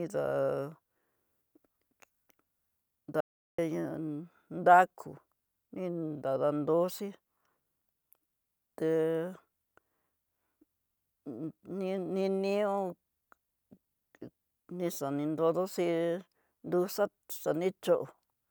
nindá keyán nrakú iin dada ndoxí té ninió ni xa ni nrodoxi nduxá xa ni cho'o